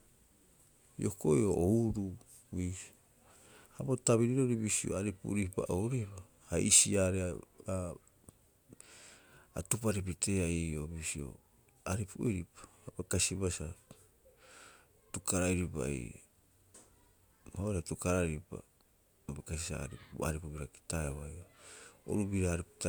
Hioko'i o ouruu iisio. Ha bo tabirirori bisio aripu'iripa ouriiba a hisi'a hareea a a tupari piteea ii'oo bisio, aripu'iripa abai kasiba sa atukara'iripai ii'oo. Ha oo'ore atukara'iripa, a bai kasibaa sa bo aripu bira kitaeeu haia. Oru biraa aripupita